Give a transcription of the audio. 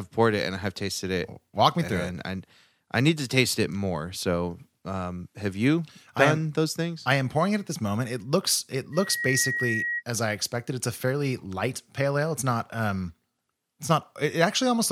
have poured it and I have tasted it. Walk me through and, it. And I, I need to taste it more. So, um, have you done am, those things? I am pouring it at this moment. It looks it looks basically as I expected. It's a fairly light pale ale. It's not um, it's not. It actually almost